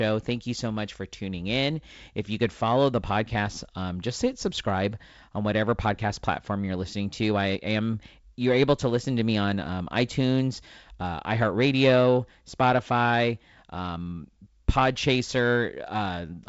show, thank you so much for tuning in. If you could follow the podcast, um, just hit subscribe on whatever podcast platform you're listening to. I am you're able to listen to me on um, iTunes, uh, iHeartRadio, Spotify, um, Podchaser, uh,